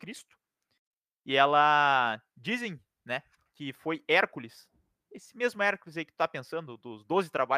E ela dizem, né, que foi Hércules, esse mesmo Hércules aí que tu tá pensando, dos 12 trabalhos